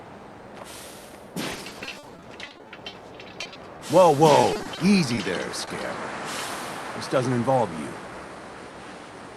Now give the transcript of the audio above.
Whoa, whoa. Easy there, Scare. This doesn't involve you.